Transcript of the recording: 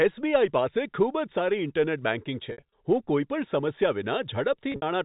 SBI. પાસે ખૂબ જ સારી ઇન્ટરનેટ બેંકિંગ છે. હું કોઈ પણ સમસ્યા વિના, ઝડપથી નાણાં